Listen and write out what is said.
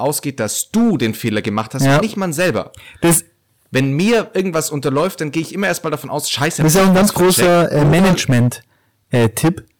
ausgeht, dass du den Fehler gemacht hast ja. und nicht man selber. Das wenn mir irgendwas unterläuft, dann gehe ich immer erstmal davon aus, scheiße. Das ist ja auch ein ganz großer äh, Management-Tipp. Äh,